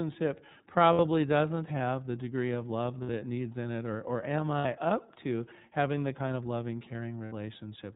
probably doesn't have the degree of love that it needs in it, or, or am I up to having the kind of loving, caring relationship